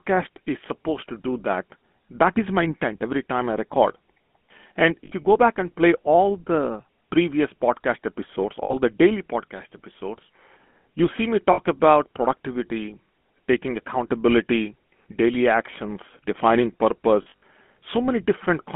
podcast is supposed to do that. That is my intent every time I record. And you go back and play all the previous podcast episodes, all the daily podcast episodes, you see me talk about productivity, taking accountability, daily actions, defining purpose, so many different